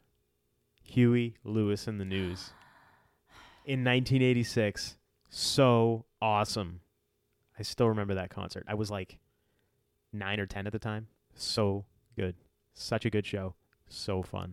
Huey Lewis and the News in 1986. So awesome. I still remember that concert. I was like nine or 10 at the time. So good. Such a good show. So fun.